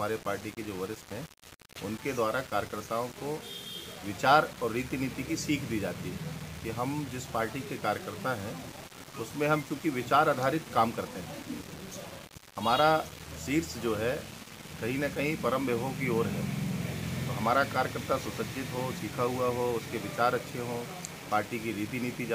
हमारे पार्टी के जो वरिष्ठ हैं उनके द्वारा कार्यकर्ताओं को विचार और रीति नीति की सीख दी जाती है कि हम जिस पार्टी के कार्यकर्ता हैं उसमें हम चूँकि विचार आधारित काम करते हैं हमारा शीर्ष जो है कहीं ना कहीं परम विभव की ओर है तो हमारा कार्यकर्ता सुसज्जित हो सीखा हुआ हो उसके विचार अच्छे हों पार्टी की रीति नीति